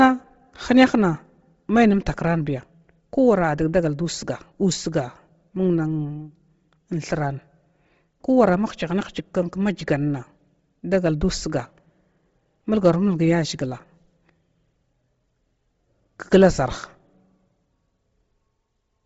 hinana mai nmtakrani kowara adogdal da usga, mung nthran kowara ma higyihna higyid k madgy dagal da usgw gla ʒar mugaru mulg